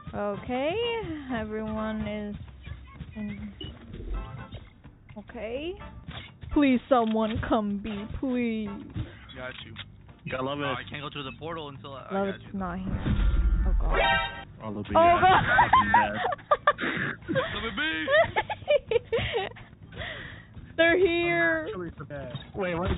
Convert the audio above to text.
Okay, everyone is in... Okay. Please someone come be, please. Got you. Got love it. Oh, I can't go through the portal until I- Love it's you. not here. Oh god. Oh, Luby, oh god! They're here! Wait, why did